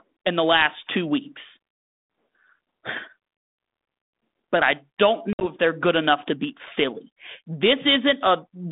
in the last two weeks. But I don't know if they're good enough to beat Philly. This isn't a